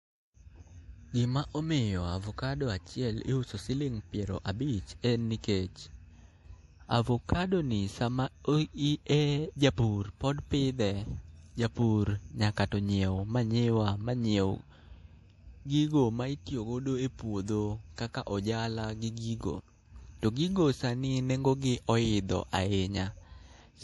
Gima omiyo avokado achiel iuso siling' piero abich en nikech, avokado ni sama o i e, japur pod pidhe. Japur nyaka to nyiew manyiwa ma nyiew gigo ma itiyogo e puodho kaka ojala gi gigo. To gigo sani nengogi oidho ahinya,